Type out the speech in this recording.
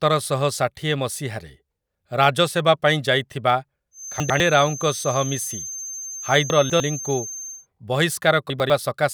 ଶହ ଷାଠିଏ ମସିହାରେ ରାଜସେବା ପାଇଁ ଯାଇଥିବା ଖାଣ୍ଡେ ରାଓଙ୍କ ସହ ମିଶି ହାଇଦର୍ ଅଲ୍ଲୀଙ୍କୁ ବହିଷ୍କାର କରିବା ସକାଶେ